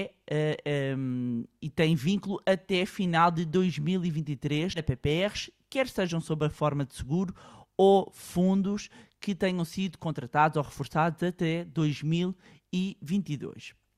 uh, eh, um, ehm, e tem vínculo até final de 2023 PPRs, quer sejam sob a forma de seguro ou fundos que tenham sido contratados ou reforçados até 2022.